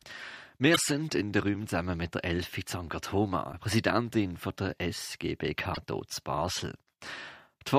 Wir sind in der Räumen zusammen mit der Elfi Zanger-Thoma, Präsidentin von der SGBK Dots Basel. Die